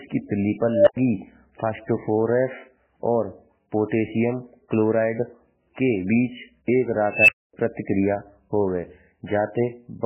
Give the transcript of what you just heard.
की तिल्ली पर लगी फास्फोरस और पोटैशियम क्लोराइड के बीच एक रासायनिक प्रतिक्रिया होवे जाते